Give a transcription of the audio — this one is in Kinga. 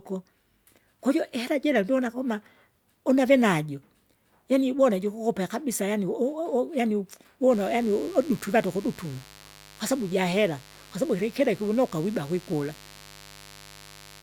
kujo ihera jira ndiona kuma, unave najo. Yaani ivona jikukupe kabisa yaani yaani uwona yani udutu tuvate ukudutu, kwasabu ja hera, kwasabu ikili kileke wunoka wiba wikula.